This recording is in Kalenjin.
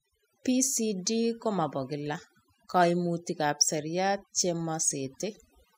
PCD ko mo bo kila , kaimutikab seriat che mo sete.